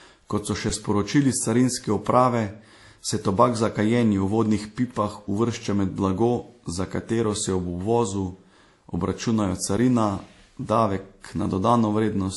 Kot so še sporočili s carinske uprave, se tobak za kajenje v vodnih pipah uvršča med blago, za katero se ob uvozu obračunajo carina, davek na dodano vrednost